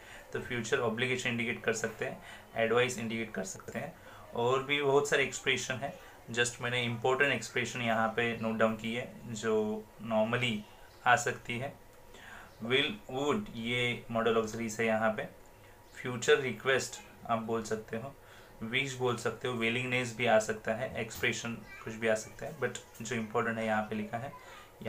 तो future obligation indicate कर सकते हैं एडवाइस इंडिकेट कर सकते हैं और भी बहुत सारे एक्सप्रेशन है जस्ट मैंने इम्पोर्टेंट एक्सप्रेशन यहाँ पे नोट डाउन की है जो नॉर्मली आ सकती है विल वुड ये मॉडल ऑब्जरीज है यहाँ पे फ्यूचर रिक्वेस्ट आप बोल सकते हो विश बोल सकते हो विलिंगनेस भी आ सकता है एक्सप्रेशन कुछ भी आ सकता है बट जो इम्पोर्टेंट है यहाँ पे लिखा है